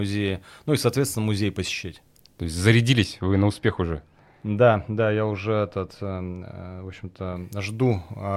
музее, ну и, соответственно, музей посещать. То есть зарядились вы на успех уже? Да, да, я уже этот, э, э, в общем-то, жду а,